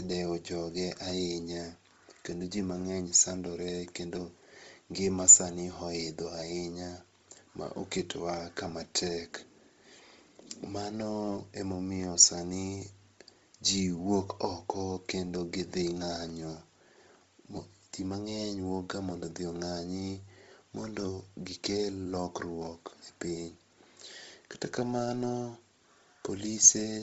joge ahinya, kendo jii mang'eny sandore, kendo ngima sani ohidho ahinya maoketowa kama tek. Mano emomiyo sani jii wuok oko kendo kidhi ng'anyo. Jii mang'eny wuokga mondo odhi ong'anyi mondo gikel lokruok e piny. Kata kamano polise